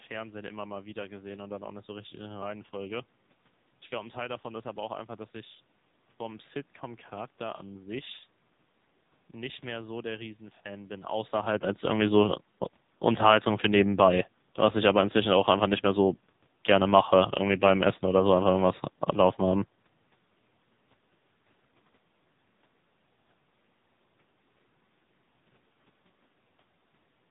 Fernsehen immer mal wieder gesehen und dann auch nicht so richtig in der Reihenfolge. Ich glaube, ein Teil davon ist aber auch einfach, dass ich vom Sitcom-Charakter an sich nicht mehr so der Riesenfan bin, außer halt als irgendwie so Unterhaltung für nebenbei, was ich aber inzwischen auch einfach nicht mehr so gerne mache, irgendwie beim Essen oder so einfach irgendwas laufen haben.